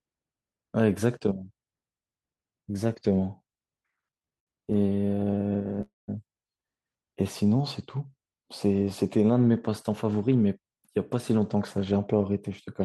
Ouais, exactement, exactement. Et, euh, et sinon, c'est tout. C'est, c'était l'un de mes passe-temps favoris, mais il n'y a pas si longtemps que ça, j'ai un peu arrêté, je te cache